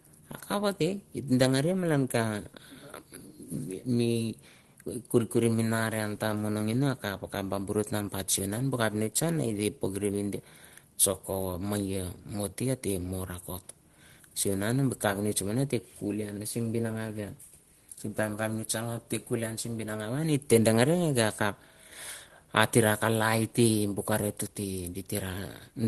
Akap et dongiri malanka mi kurikruri mi nar mi gar agap no bitch bu kapnitch na chang minoi gi mute ater mutkot lusinan mi kapnitch mine ate kuli simi bigene simtime mi kapnitch ate kulimi simi benga man ete beneri wekat ate watkalaite ate